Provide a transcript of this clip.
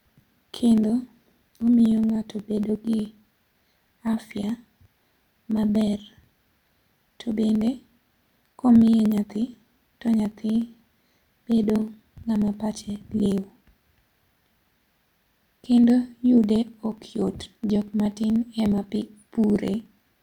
kendo omiyo ng'ato bedo gi afya ma ber to bende ka omiye nyathi to nyathi bedo ng'a ma pache liu kendo yude ok yot jok matin e ma pure